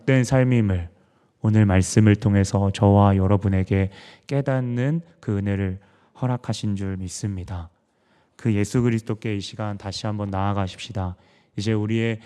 복된 삶임을 오늘 말씀을 통해서 저와 여러분에게 깨닫는 그 은혜를 허락하신 줄 믿습니다. 그 예수 그리스도께 이 시간 다시 한번 나아가십시다. 이제 우리의